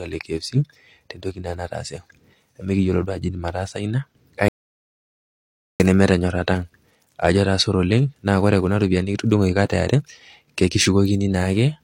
le KFC te ntoki naa nataase. Mekiyiolo duo ajo keidim ataasai ina kake me tenyorrata aang. Ajo taa sore oleng, naa ore kuna rupiani nikitudung'oki kat e are, ke kishukokini naa ake